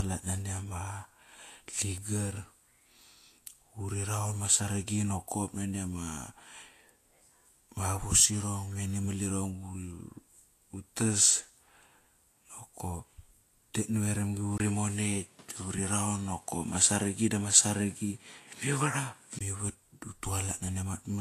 utualat nani ama ligar, uri raun vama saragi nokap nani ama avusirong animal irong ut tas nokop. Utet no veramgi, uri monekt, uri raon nokop. Ma sarang dama sorang gi ma ivat, utualat nani amat